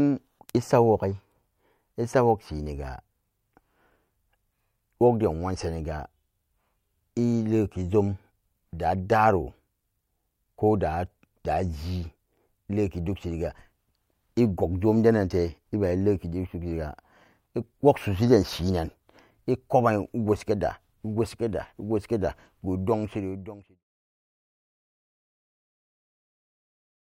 isak wog'ai isak wogshiniga wogden wonsheniga i'leki-jom da-daro kodaji i'leki dugshiriga i'gog som denate iba-i'leki dugshiriga woksusu den shin-nan i'kwaban iwoshi kada, iwoshi-kada, iwoshi-kada iku dongshiro i'dongshi, dongshi, dongshi, dongshi, dongshi nye-ikujango bashiken.